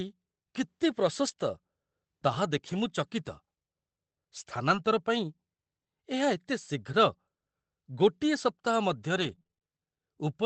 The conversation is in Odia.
କେତେ ପ୍ରଶସ୍ତ ତାହା ଦେଖି ମୁଁ ଚକିତ। ସ୍ଥାନାନ୍ତର ପାଇଁ ଏହା ଏତେ ଶୀଘ୍ର, ଗୋଟିଏ ସପ୍ତାହ ମଧ୍ୟରେ,